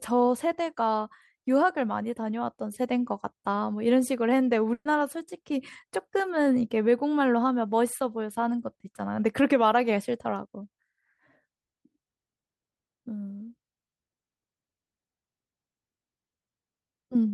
저 세대가 유학을 많이 다녀왔던 세대인 것 같다. 뭐 이런 식으로 했는데 우리나라 솔직히 조금은 이게 외국말로 하면 멋있어 보여서 하는 것도 있잖아. 근데 그렇게 말하기가 싫더라고. 음, 음,